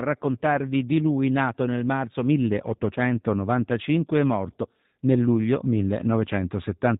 raccontarvi di lui nato nel marzo 1895 e morto nel luglio 1973.